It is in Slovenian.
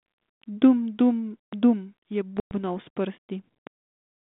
Dum, dum, dum, je bobnal s prsti.